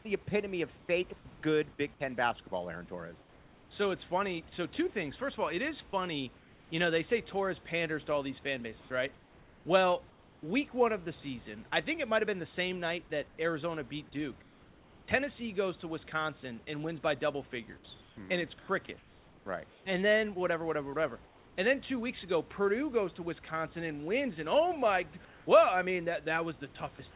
the epitome of fake good Big Ten basketball, Aaron Torres. So it's funny. So, two things. First of all, it is funny. You know, they say Torres panders to all these fan bases, right? Well, week one of the season, I think it might have been the same night that Arizona beat Duke. Tennessee goes to Wisconsin and wins by double figures, hmm. and it's crickets. Right. And then whatever, whatever, whatever. And then two weeks ago, Purdue goes to Wisconsin and wins. And oh my, well, I mean, that, that was the toughest